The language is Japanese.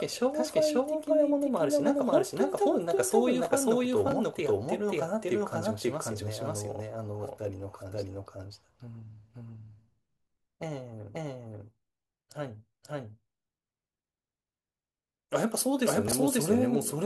確かに商売的なものもあるし、なんか本当に多分なんかそういうファンのことを思ってやってるのかなっていう感じもしますよね。あの、お二人の感じ。うん。ええ、はい。あ、やっぱそうですよね。もうそれ、